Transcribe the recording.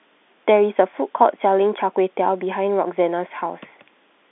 there is a food court selling Char Kway Teow behind Roxanna's house